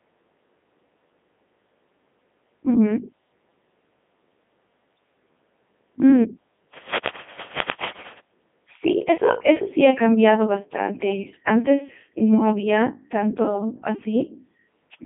Ujú. Mm, Sí, eso, eso sí ha cambiado bastante. Antes no había tanto así.